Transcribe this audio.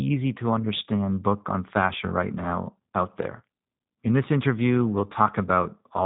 easy to understand book on fascia right now out there. In this interview, we'll talk about all